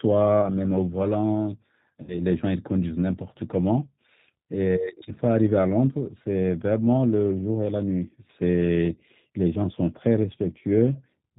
courtois, même au volant, et les gens, ils conduisent n'importe comment. Et une fois arrivé à Londres, c'est vraiment le jour et la nuit. C'est, les gens sont très respectueux.